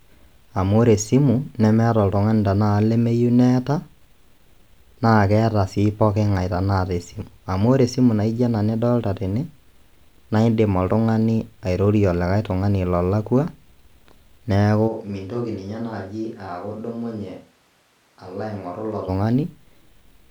amu wore esimu, nemeeta oltungani tenakata lemeyieou neeta, naa keeta sii pookingae tenakata esimu amu wore esimu naaijo ena nidolta tene naa indiim oltungani airrorie olikae tungani lolakwa, neeku mintoki ninye naaji aaku idumunye alo aingorru ilo tungani